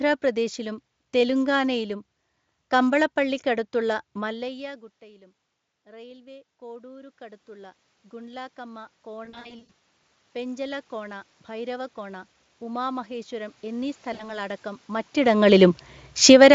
ആന്ധ്രാപ്രദേശിലും തെലുങ്കാനയിലും കമ്പളപ്പള്ളിക്കടുത്തുള്ള മല്ലയ്യ ഗുട്ടയിലും റെയിൽവെ കോഡൂരുക്കടുത്തുള്ള ഗുണ്ട്ലാകമ്മ കോണായിലും, പെഞ്ചലകോണ, ഭൈരവകോണ, ഉമാ മഹേശ്വരം എന്നീസ്ഥലങ്ങളടക്കം മറ്റിടങ്ങളിലും,